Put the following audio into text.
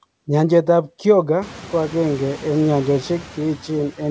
Nyanjet ab Kyoga ko akenge eng nyanjoshe che eechen eng